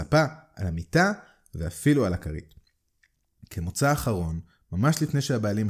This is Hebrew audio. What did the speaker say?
הספה, על המיטה, ואפילו על הכרית. כמוצא אחרון, ממש לפני שהבעלים